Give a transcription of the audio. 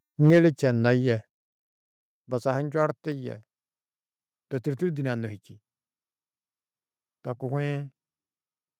ŋili čennó yê, busahu njorti yê, to tûrtu du dîne-ã nohî čî. To kuguĩ,